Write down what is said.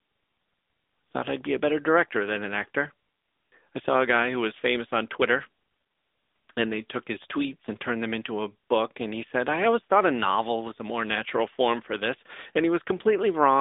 Thought I'd be a better director than an actor. I saw a guy who was famous on Twitter and they took his tweets and turned them into a book. And he said, I always thought a novel was a more natural form for this. And he was completely wrong.